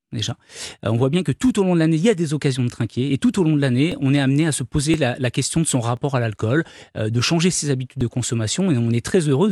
déjà. Euh, on voit bien que tout au long de l'année, il y a des occasions de trinquer. Et tout au long de l'année, on est amené à se poser la, question de son rapport à l'alcool, euh, de changer ses habitudes de consommation. Et on est très heureux